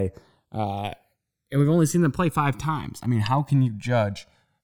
uh, and we've only seen them play five times. I mean, how can you judge